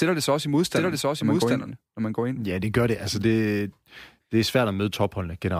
sætter det så også i modstanderne, når man går ind? Ja, det gør det. Altså det, det er svært at møde topholdene generelt